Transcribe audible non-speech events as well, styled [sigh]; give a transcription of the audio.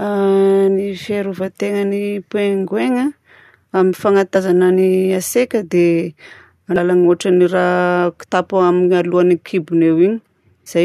Ny fiarovan-tegnan'ny pingouins a amin'ny fagnatazana ny hatsiaka dia alalan'ny ohatran'ny raha [hesitation] kitapo a [hesitation] alohan'ny kibony. Izay